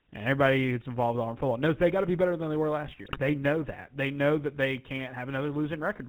And everybody who's involved in football knows they got to be better than they were last year. They know that. They know that they can't have another losing record